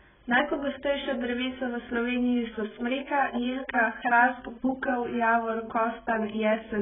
Najpogostejša drevesa v Sloveniji so smreka, jelka, hrast, bukev, javor, kostanj, jesen,